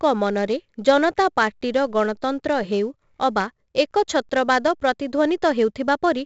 ମନରେ ଜନତା ପାର୍ଟିର ଗଣତନ୍ତ୍ର ହେଉ ଅବା ଏକଛତ୍ରବାଦ ପ୍ରତିଧ୍ୱନିତ ହେଉଥିବା ପରି